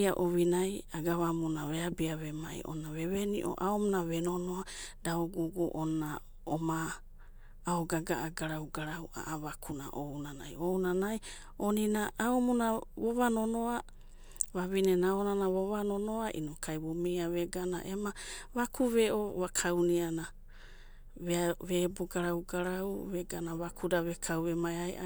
ovinai agavamuna veabia ve mai aina aomuna ve nonoa, da ogugu mina oma ao'gagaa' garau'garau, a'a vakuna ounanai, ounanai, omina nomuna vova nonoa, vavinena aonana vova nonoa, inokuai vumia vaga ema vaku'ue'o, auna iana ve'ebo garau'garau vegana vakuda vekau vemai